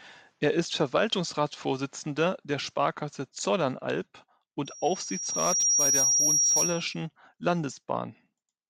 Er ist Verwaltungsratsvorsitzender der Sparkasse Zollernalb und Aufsichtsrat bei der Hohenzollerischen Landesbahn.